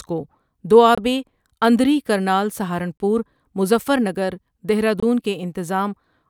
کو دوآبے اندری کرنال سہارنپور، مظفرنگر، دہرہ دون کے انتظام